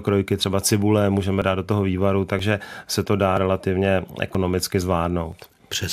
nedokrojky třeba cibule můžeme dát do toho vývaru, takže se to dá relativně ekonomicky zvládnout.